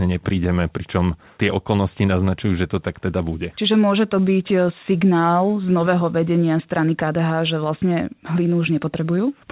neprídeme, pričom tie okolnosti naznačujú, že to tak teda bude. Čiže môže to byť e, signál z nového vedenia strany KDH, že vlastne hlínu už nepotrebujú?